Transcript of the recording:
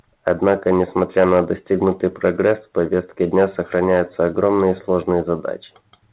Однако, несмотря на достигнутый прогресс, в повестке дня сохраняются огромные и сложные задачи.